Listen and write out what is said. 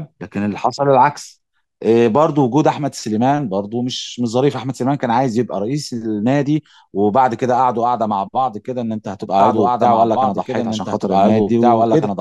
لكن اللي حصل العكس إيه، برضو وجود احمد سليمان برضو مش مش ظريف احمد سليمان كان عايز يبقى رئيس النادي وبعد كده قعدوا قعده مع بعض كده ان انت هتبقى عضو وبتاع وقال لك انا ضحيت عشان خاطر النادي وكده